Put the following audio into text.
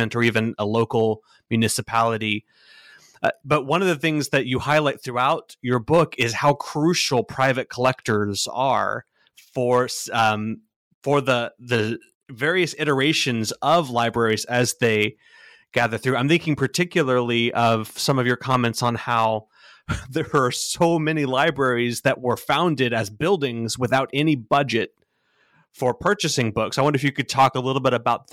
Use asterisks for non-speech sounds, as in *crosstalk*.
or even a local municipality. Uh, but one of the things that you highlight throughout your book is how crucial private collectors are for um, for the the various iterations of libraries as they gather through. I'm thinking particularly of some of your comments on how *laughs* there are so many libraries that were founded as buildings without any budget for purchasing books. I wonder if you could talk a little bit about